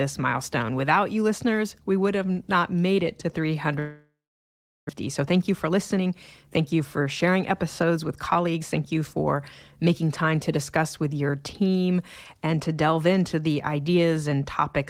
this milestone. Without you, listeners, we would have not made it to 350. So, thank you for listening. Thank you for sharing episodes with colleagues. Thank you for making time to discuss with your team and to delve into the ideas and topics